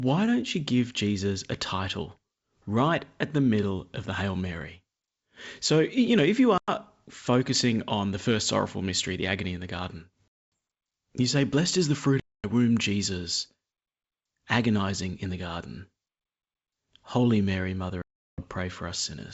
why don't you give Jesus a title right at the middle of the Hail Mary? So, you know, if you are focusing on the first sorrowful mystery, the agony in the garden, you say, Blessed is the fruit womb, Jesus, agonizing in the garden. Holy Mary, Mother pray for us sinners.